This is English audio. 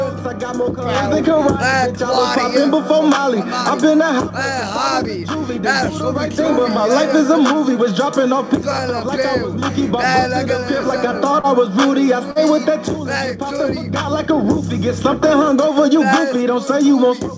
I got more cars than karate. Bitch, I was popping before Molly. I've been a hobby. That's the right thing, but my life is a movie. Was dropping off like I was Mickey Bob. Like, like I thought I was Rudy. I stay with that tool. Got like a roofie. Get something hung over you, goofy. Don't say you won't smoke